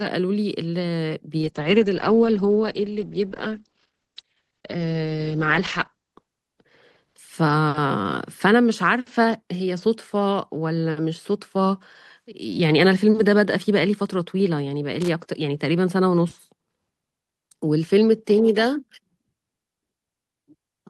قالوا لي اللي بيتعرض الأول هو اللي بيبقى آه، معاه الحق ف... فأنا مش عارفة هي صدفة ولا مش صدفة يعني أنا الفيلم ده بادئة فيه بقالي فترة طويلة يعني بقالي أكتر يعني تقريبا سنة ونص والفيلم التاني ده